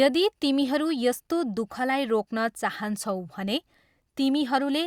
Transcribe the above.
यदी तिमीहरू यस्तो दुखलाई रोक्न चाहान्छौ भने तिमीहरूले